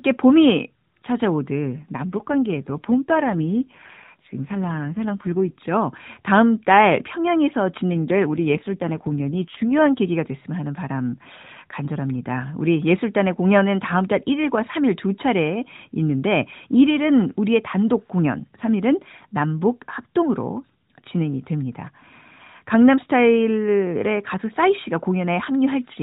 봄이 찾아오듯 남북 관계에도 봄바람이 지금 살랑살랑 불고 있죠. 다음 달 평양에서 진행될 우리 예술단의 공연이 중요한 계기가 됐으면 하는 바람 간절합니다. 우리 예술단의 공연은 다음 달 1일과 3일 두 차례 있는데 1일은 우리의 단독 공연, 3일은 남북 합동으로 진행이 됩니다. 강남스타일의 가수 싸이 씨가 공연에 합류할지